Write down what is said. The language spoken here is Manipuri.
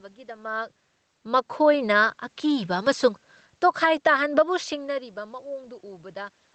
ꯀꯥꯟꯅꯕꯒꯤꯗꯃꯛ ꯃꯈꯣꯏꯅ ꯑꯀꯤꯕ ꯑꯃꯁꯨꯡ ꯇꯣꯈꯥꯏ ꯇꯥꯍꯟꯕꯕꯨ ꯁꯤꯖꯤꯟꯅꯔꯤꯕ ꯃꯑꯣꯡꯗꯨ ꯎꯕꯗ